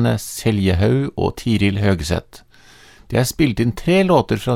Seljehaug og Tiril Høgeseth. Det er spilt inn tre låter fra